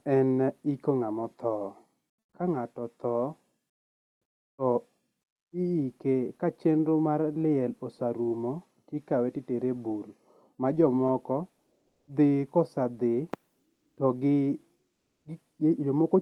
en iko ng'ama otho. Ka ng'ato otho to iike ,ka chendro mar liel oserumo to ikawe itere e bur ma jomoko dhi ka osedhi to gi jomoko